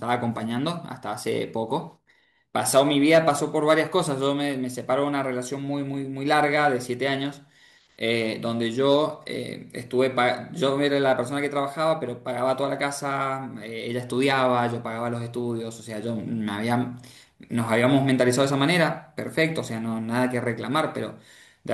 estaba acompañando hasta hace poco pasado mi vida pasó por varias cosas. Yo me, me separo de una relación muy, muy, muy larga de siete años, eh, donde yo eh, estuve, pa- yo era la persona que trabajaba, pero pagaba toda la casa, eh, ella estudiaba, yo pagaba los estudios, o sea, yo me había, nos habíamos mentalizado de esa manera, perfecto, o sea, no, nada que reclamar, pero de